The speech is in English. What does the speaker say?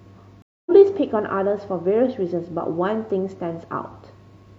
bullies pick on others for various reasons but one thing stands out